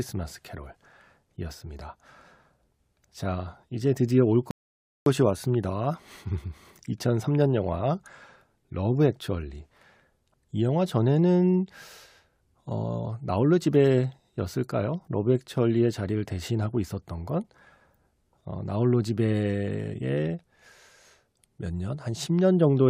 크리스마스 캐롤이었습니다. 자, 이제 드디어 올 것이 왔습니다. 2003년 영화 러브 액츄얼리. 이 영화 전에는 어, 나홀로 지배였을까요 로백철리의 자리를 대신하고 있었던 건 어, 나홀로 집에의 몇 년? 한 10년 정도의